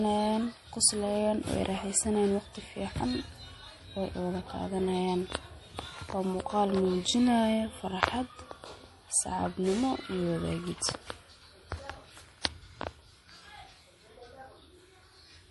qoslayan oy raxeysanayan, wagti fican oy qadanayan, wa mugaal mujinayo farxat, saxibnimo iyo wadagid.